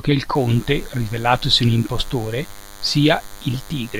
che il conte, rivelatosi un impostore, sia "il Tigre".